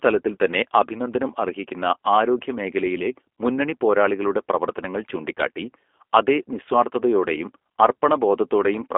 ആഗോളതലത്തിൽത്തന്നെ അഭിനന്ദനം അർഹിക്കുന്ന ആരോഗ്യമേഖലയിലെ മുന്നണിപ്പോരാളികളുടെ പ്രവർത്തനങ്ങൾ ചൂണ്ടിക്കാട്ടി, അതേ നിസ്വാർഥതയോടെയും അർപ്പണബോധത്തോടെയും